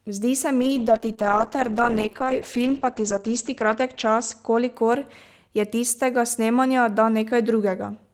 Zdi se mi, da ti teater da nekaj, film pa ti za tisti kratek čas, kolikor je tistega snemanja, da nekaj drugega.